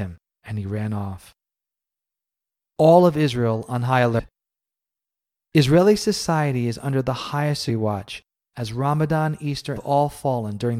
him, and he ran off all of Israel on high alert. Israeli society is under the highest watch, as Ramadan, Easter, all fallen during